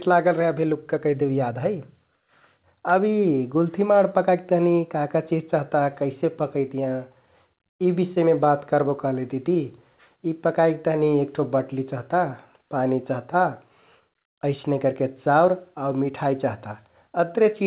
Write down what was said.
लागल रेहे अभेलुक्का कहिदेउ याद है । अब इ गुल्थि माड पकाइक तहनि का का चिज चहता, कैसे पकैतियाँ? इ बिषयमे बात करबो कहलेतिति इ पकाइक तहनि एक ठो बट्लि चहता, पानी चहता । अइसने करके चाउर आउ मिठाइ चहता । अतरे